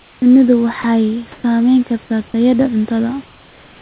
Shinnidu waxay saamayn kartaa tayada cuntada.